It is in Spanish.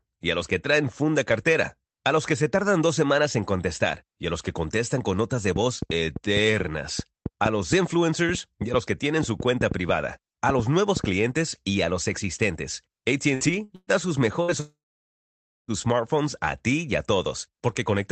y a los que traen funda cartera, a los que se tardan dos semanas en contestar y a los que contestan con notas de voz eternas, a los influencers y a los que tienen su cuenta privada, a los nuevos clientes y a los existentes. ATT le da sus mejores sus smartphones a ti y a todos, porque conectar